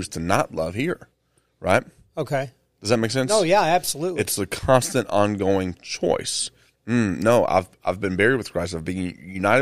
to not love here, right? Okay. Does that make sense? No, oh, yeah, absolutely. It's a constant, ongoing choice. Mm, no, I've I've been buried with Christ. I've been united